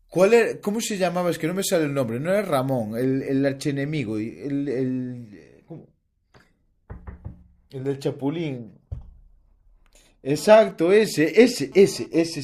¿Cuál era, cómo se llamaba? Es que no me sale el nombre, no era Ramón, el, el archienemigo, y el, el, ¿cómo? el del Chapulín. Exacto, ese, ese, ese, ese